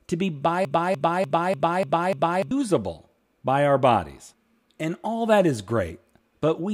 to be bioavailable usable by our bodies. And all that is great, but we